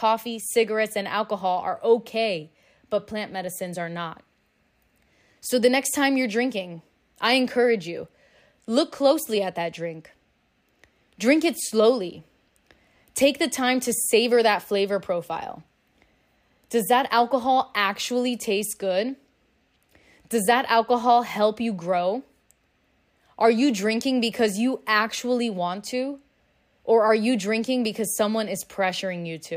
coffee, cigarettes, and alcohol are okay, but plant medicines are not. So the next time you're drinking, I encourage you look closely at that drink. Drink it slowly. Take the time to savor that flavor profile. Does that alcohol actually taste good? Does that alcohol help you grow? Are you drinking because you actually want to? Or are you drinking because someone is pressuring you to?